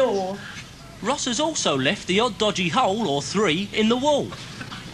door. Ross has also left the odd dodgy hole, or three, in the wall.